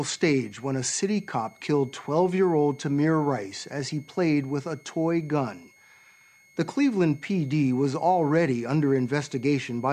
stage when a city cop killed 12 year old Tamir Rice as he played with a toy gun. The Cleveland PD was already under investigation by